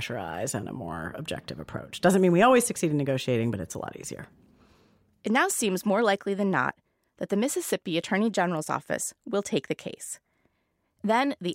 eyes and a more objective approach. Doesn't mean we always succeed in negotiating, but it's a lot easier. It now seems more likely than not that the Mississippi Attorney General's office will take the case. Then the